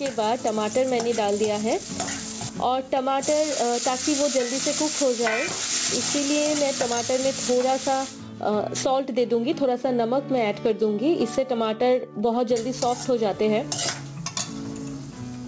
के बाद टमाटर मैंने डाल दिया है और टमाटर ताकि वो जल्दी से कुक हो जाए इसके लिए मैं टमाटर में थोड़ा सा सॉल्ट दे दूंगी थोड़ा सा नमक मैं ऐड कर दूंगी इससे टमाटर बहुत जल्दी सॉफ्ट हो जाते हैं